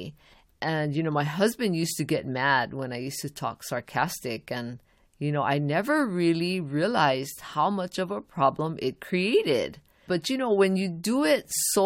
and you know my husband used to get mad when i used to talk sarcastic and you know, I never really realized how much of a problem it created. But you know, when you do it so